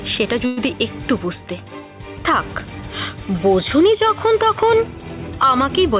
সেটা যদি একটু বুঝতে থাক বোঝুনি যখন তখন আমাকেই